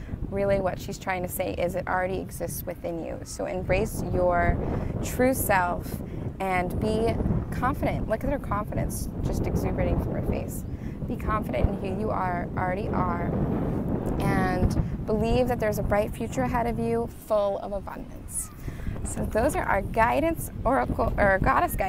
really what she's trying to say is it already exists within you. So embrace your true self and be confident. Look at her confidence just exuberating from her face. Be confident in who you are, already are, and believe that there's a bright future ahead of you full of abundance. So those are our guidance oracle or goddess